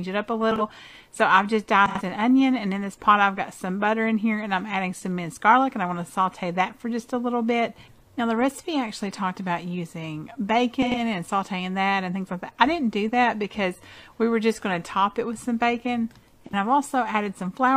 it up a little. So I've just diced an onion and in this pot I've got some butter in here and I'm adding some minced garlic and I want to saute that for just a little bit. Now the recipe actually talked about using bacon and sauteing that and things like that. I didn't do that because we were just going to top it with some bacon. And I've also added some flour